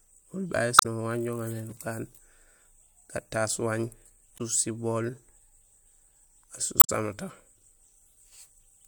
Oli babé wanja uŋamé nukaan: gataas waañ, ésuus sibool, ésuus usamata.